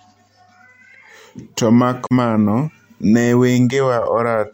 To mak mano ne wengewa orato